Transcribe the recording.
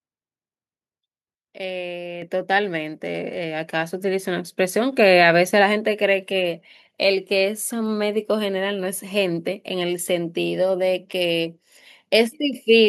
Eh, totalmente. Eh, acá se utiliza una expresión que a veces la gente cree que el que es un médico general no es gente, en el sentido de que es difícil.